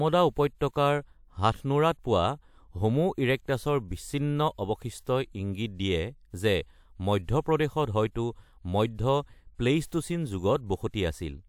নৰ্মদা উপত্যকাৰ হাথনোৰাত পোৱা হোমো ইৰেক্টাছৰ বিচ্ছিন্ন অৱশিষ্টই ইংগিত দিয়ে যে মধ্যপ্ৰদেশত হয়তো মধ্য প্লেইষ্টোচিন যুগত বসতি আছিল।